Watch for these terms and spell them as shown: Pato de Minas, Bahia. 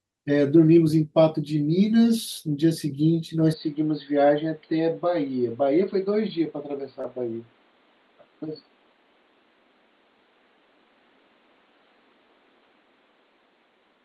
É, dormimos em Pato de Minas. No dia seguinte, nós seguimos viagem até Bahia. Bahia foi dois dias para atravessar a Bahia. Mas,